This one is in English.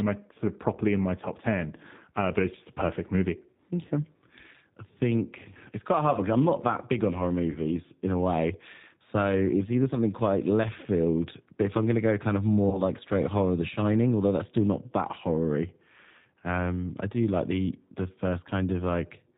in my sort of properly in my top ten. Uh, but it's just a perfect movie. Okay. I think it's quite hard because I'm not that big on horror movies in a way. So it's either something quite left field, but if I'm going to go kind of more like straight horror, The Shining, although that's still not that horror um, I do like the the first kind of like